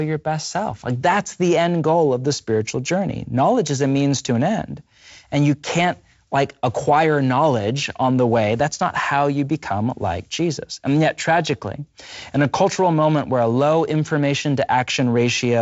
your best self. Like that's the end goal of the spiritual journey. Knowledge is a means to an end and you can't like acquire knowledge on the way. That's not how you become like Jesus. And yet, tragically, in a cultural moment where a low information to action ratio